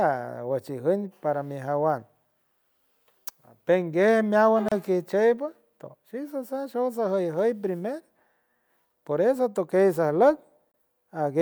ja wachigun para mi javang shk apey ngien miava naquicheing pue to shisasa so juy juy primer por eso toquey saloc, aguey